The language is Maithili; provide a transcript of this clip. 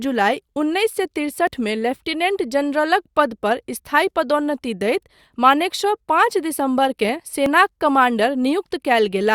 जुलाइ उन्नैस सए तिरसठमे लेफ्टिनेंट जनरलक पद पर स्थायी पदोन्नति दैत, मानेकशॉ पॉँच दिसम्बरकेँ सेनाक कमाण्डर नियुक्त कयल गेलाह